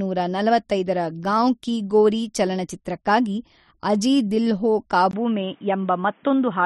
ನಲವತ್ತೈದರ ಗಾಂವ್‌ ಕೀ ಗೋರೀ ಚಲನಚಿತ್ರಕ್ಕಾಗಿ ಅಜೀ ದಿಲ್ ಹೋ ಕಾಬೂ ಮೇ ಎಂಬ ಮತ್ತೊಂದು